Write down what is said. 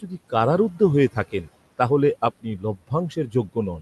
যদি কারারুদ্ধ হয়ে থাকেন, তাহলে আপনি লভ্যাংশের যোগ্য নন।